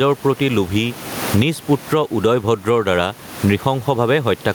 প্ৰতি লোভী নিজ পুত্ৰ উদয়ভদ্ৰৰ দ্বাৰা নৃশংসভাৱে হত্যা